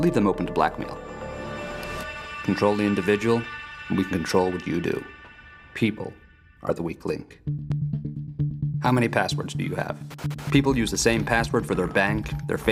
leave them open to blackmail. Control the individual, and we can control what you do. People are the weak link. How many passwords do you have? People use the same password for their bank, their